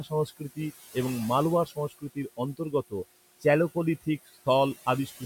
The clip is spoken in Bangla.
সংস্কৃতি এবং মালওয়া সংস্কৃতির অন্তর্গত চ্যালকোলিথিক স্থল আবিষ্কৃত